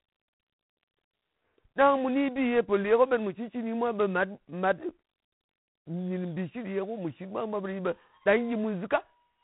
Ɗang mu ni bi ye pò lè kɨ met mun cɨncɨni mwa, ɓe mat, mat nɗìn mbìshit ye ko mù shit mwa mwā ɗi, ɓe ɗa nyɨ gyi mùn zɨka.